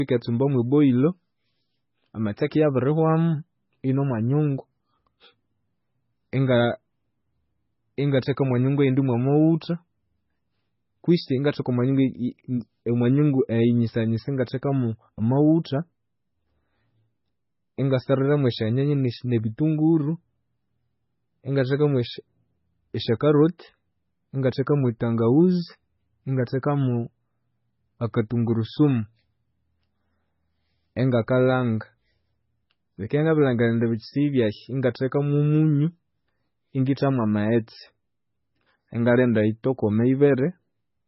eritsumbamu eboilo. Amaghetse akibya abirihwamu iyine omwanyungu, inga ingatheka omwanyu eyindi mwamaghutha, kwisi ingatheka omwanyungu eyu nyisanyisa ingathekamu amaghutha. Ingasarira mwesyanyanya nebitunguru, ingathekamu esya esya carot, ingathekamu etangahuzi, ingathekamu akatungurusumu, ingakalhanga. Bikibya ngabirilhangira indi bikyisigha ibyaya, ingathekamu omunyu ingithamu amaghetse, ingalinda yitokome yibere,